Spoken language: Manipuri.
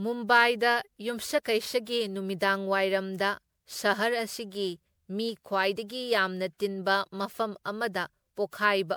ꯃꯨꯝꯕꯥꯏꯗ ꯌꯨꯝꯁꯀꯩꯁꯒꯤ ꯅꯨꯃꯤꯗꯥꯡꯋꯥꯢꯔꯝꯗ ꯁꯍꯔ ꯑꯁꯤꯒꯤ ꯃꯤ ꯈ꯭ꯋꯥꯢꯗꯒꯤ ꯌꯥꯝꯅ ꯇꯤꯟꯕ ꯃꯐꯝ ꯑꯃꯥꯗ ꯄꯣꯈꯥꯢꯕ